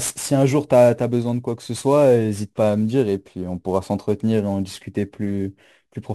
si si un jour tu as, besoin de quoi que ce soit, euh, hésite pas à me dire et puis on pourra s'entretenir et en discuter plus, plus